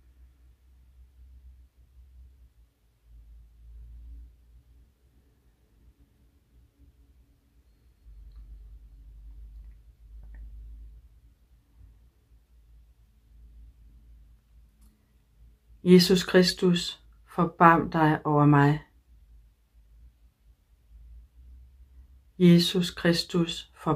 Jesus Kristus, forbarm dig over mig. Jesus Kristus,